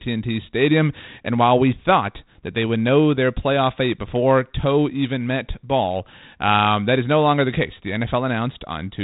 AT&T Stadium. And while we thought that they would know their playoff fate before toe even met ball, um, that is no longer the case. The NFL announced on